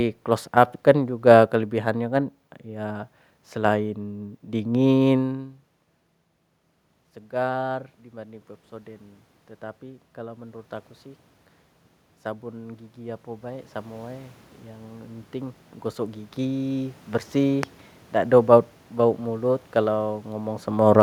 close up juga keebihan nyo kan, selain doingin, segar di banding pepsoden, tapi kalua menurut aku sih sabun gigi pao be samo bae, yang penting gosok gigi bersih dak do bauk mulut kalua ngomong samo orang